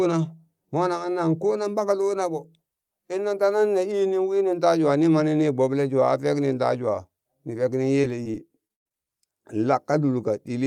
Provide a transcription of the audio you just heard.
lona, mo nangheng nang konan ɓaka lona ɓo innan ta nan ne ii nin winin ta jwa nin mani ni boble jwa a fek nin ta jwa nifek nin yele ii, laka lulka ɗili